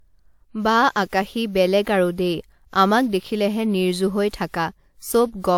বা আকাশী বেলেগ আৰু দেই আমাক দেখিলেহে নিৰ্জু হৈ থাকা চব